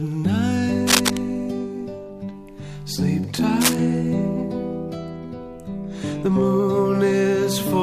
night, sleep tight. The moon is